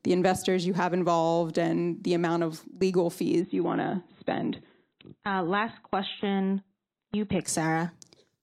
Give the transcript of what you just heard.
the investors you have involved and the amount of legal fees you want to spend. Uh, last question, you pick, Sarah.